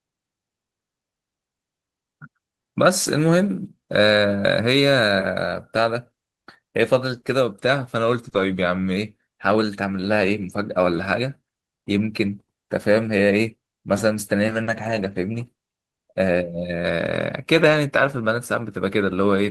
بس المهم آه هي بتاع ده هي فضلت كده وبتاع فانا قلت طيب يا عم ايه حاول تعمل لها ايه مفاجأة ولا حاجة يمكن انت فاهم هي ايه مثلا مستنية منك حاجة فاهمني آه كده يعني انت عارف البنات ساعات بتبقى كده اللي هو ايه